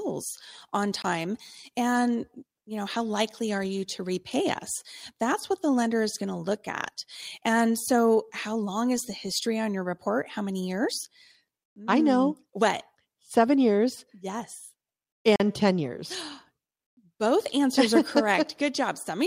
bills on time? And you know how likely are you to repay us that's what the lender is going to look at and so how long is the history on your report how many years i know mm. what 7 years yes and 10 years Both answers are correct. Good job. Somebody's